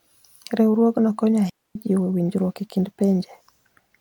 Riwruogno konyo e jiwo winjruok e kind pinje.